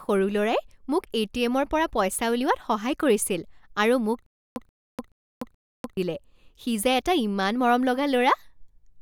সৰু ল'ৰাই মোক এ টি এম ৰ পৰা পইচা উলিওৱাত সহায় কৰিছিল আৰু মোক নিদিলে। সি যে এটা ইমান মৰমলগা ল'ৰা।